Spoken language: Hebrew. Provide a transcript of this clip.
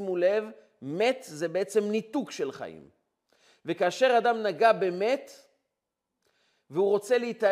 לב, מת זה בעצם ניתוק של חיים. וכאשר אדם נגע במת, והוא רוצה להיטהר,